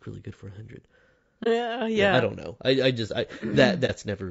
really good for 100. Yeah, yeah. yeah I don't know. I, I just, I, that, that's never,